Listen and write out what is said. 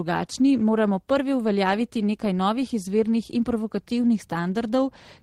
drugačni, moramo prvi uveljaviti nekaj novih izvirnih in provokativnih standardov,